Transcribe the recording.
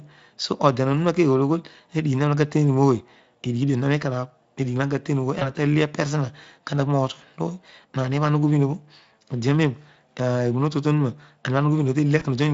trua roa aimobho ana ugm ubun obho tele ekona oviron debho